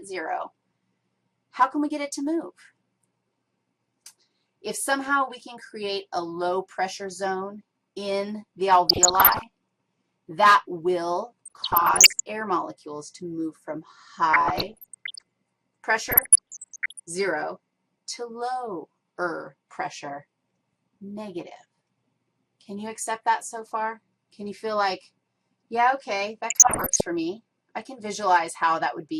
zero. How can we get it to move? If somehow we can create a low pressure zone in the alveoli, that will cause air molecules to move from high pressure, zero, to lower pressure, negative. Can you accept that so far? Can you feel like, yeah, okay, that kind of works for me. I can visualize how that would